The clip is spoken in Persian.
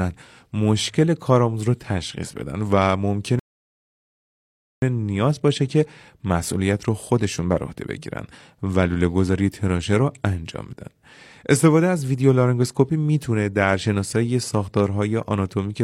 مشکل کارآموز رو تشخیص بدن و ممکنه نیاز باشه که مسئولیت رو خودشون بر عهده بگیرن و لوله گذاری تراشه رو انجام بدن استفاده از ویدیو لارنگوسکوپی میتونه در شناسایی ساختارهای آناتومیک